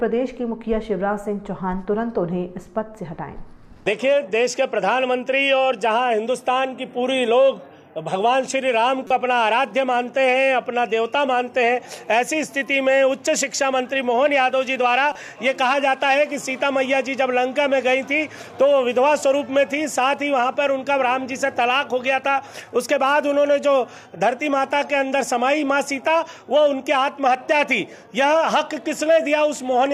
प्रदेश के मुखिया शिवराज सिंह चौहान तुरंत उन्हें इस पद से हटाएं देखिए देश के प्रधानमंत्री और जहां हिंदुस्तान की पूरी लोग तो भगवान श्री राम को अपना आराध्य मानते हैं अपना देवता मानते हैं ऐसी स्थिति में उच्च शिक्षा मंत्री मोहन यादव जी द्वारा ये कहा जाता है कि सीता मैया जी जब लंका में गई थी तो विधवा स्वरूप में थी साथ ही वहाँ पर उनका राम जी से तलाक हो गया था उसके बाद उन्होंने जो धरती माता के अंदर समाई माँ सीता वो उनकी आत्महत्या थी यह हक किसने दिया उस मोहन